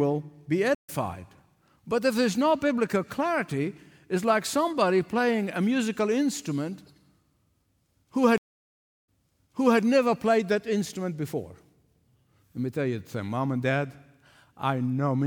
will be edified. But if there's no biblical clarity, it's like somebody playing a musical instrument who had never played that instrument before. Let me tell you mom and dad, I know